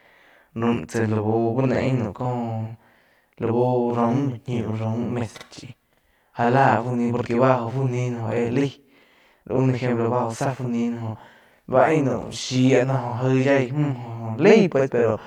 raum tsá lau bú noh ain nau cóh lau raum muo ñiuh raum mesa chi já fa un ni por que bá óh fu nih noh jó éh laih un ejemplo bá no óh zá fu ni noh joh báh ain naum shíh áh no jo gai yaí mu jo laí pues pero